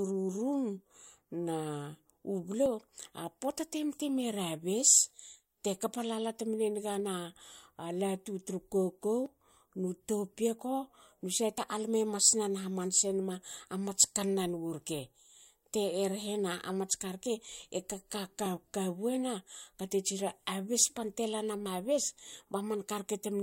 rurun. na u blo a pota te mte mera bes. te kapa lala temne niga na latu tru kokou. nu topioko. nu satei alme mas nan hamase nama gmats kannan wu rke. Te rehena amats ka rke ekak kaka kabuena kate a be pan telanama bes ba man ka rke temne